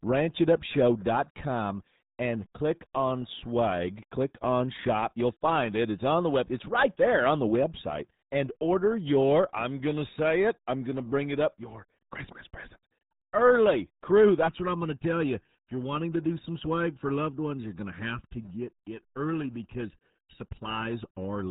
ranchitupshow.com and click on swag, click on shop. You'll find it. It's on the web, it's right there on the website. And order your, I'm going to say it, I'm going to bring it up, your Christmas presents early. Crew, that's what I'm going to tell you. If you're wanting to do some swag for loved ones, you're going to have to get it early because supplies are